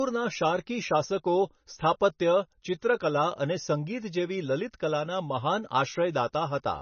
શાર્કી શાસકો સ્થાપત્ય, ચિત્રકળા અને સંગીત જેવી લલિત કલાના મહાન આશ્રયદાતા હતા.